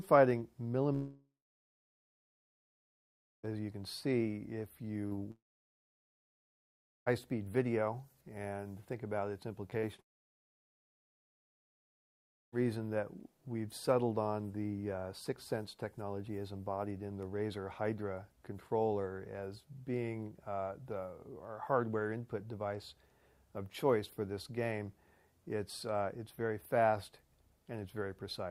fighting, millimeters As you can see, if you high-speed video and think about its implications, reason that we've settled on the uh, Sixense technology as embodied in the Razer Hydra controller as being uh, the, our hardware input device of choice for this game. It's, uh, it's very fast and it's very precise.